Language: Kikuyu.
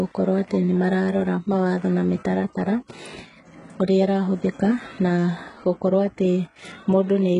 gũkorwo atĩ nĩ mararora mawatho na mĩtaratara, ũrĩa ĩrahũthĩka, na gũkorwo atĩ mũndũ nĩ